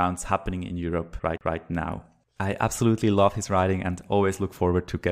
rounds happening in Europe right now. I absolutely love his writing and always look forward to getting